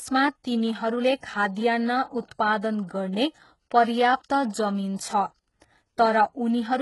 तिमीहरूले खाद्यान्न उत्पादन गर्ने पर्याप्त जमिन छ तर उनीहरू